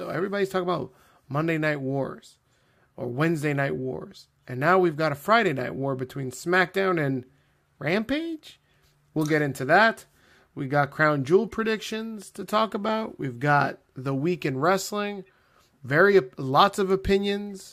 everybody's talking about Monday Night Wars or Wednesday Night Wars. And now we've got a Friday Night War between SmackDown and Rampage. We'll get into that. We got Crown Jewel predictions to talk about. We've got the week in wrestling. Very lots of opinions